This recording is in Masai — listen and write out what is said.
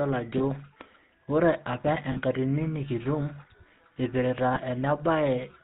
ajo, ore apa enkatini nikitum, eipirta ena bae.